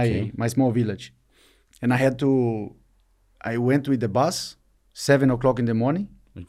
okay. my small village, and I had to. I went with the bus seven o'clock in the morning,